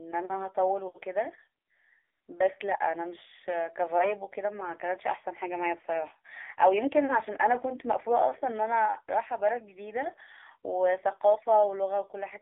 انا هطول وكده بس لا انا مش كفايب وكده ما كانتش احسن حاجه معايا بصراحه او يمكن عشان انا كنت مقفوله اصلا ان انا رايحه بلد جديده وثقافه ولغه وكل